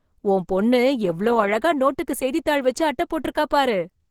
உன் பொண்ணு எவ்ளோ அழகா நோட்டுக்கு செய்தித்தாள் வெச்சு அட்டை போட்ருக்கா பாரு...